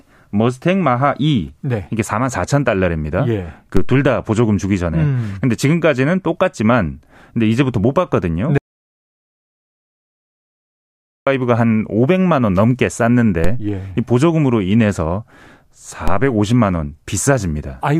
머스탱 마하 2 네. 이게 4만 4천 달러랍니다. 예. 그둘 다 보조금 주기 전에. 음. 근데 지금까지는 똑같지만 근데 이제부터 못 받거든요. 네네. 5가 한 500만 원 넘게 쌌는데 예. 이 보조금으로 인해서 450만 원 비싸집니다.